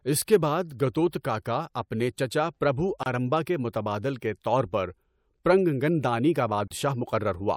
اس کے بعد، گتوتکاکا، اپنے چچا پربھو ارمبا کے متبادل کے طور پر، پرنگگندانی کا بادشاہ مقرر ہوا۔